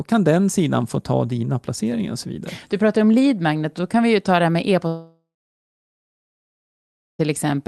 kan den sidan få ta dina placeringar och så vidare. Du pratar om lead magnet, då kan vi ju ta det här med till exempel,